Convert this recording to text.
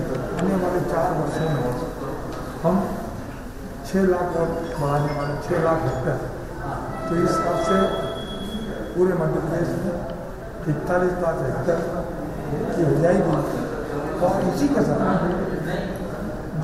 आने वाले चार वर्षों में हम छः लाख और बढ़ाने वाले छः लाख हेक्टेयर तो इस हिसाब से पूरे मध्य प्रदेश में इकतालीस लाख हेक्टेयर की हो जाएगी और इसी के साथ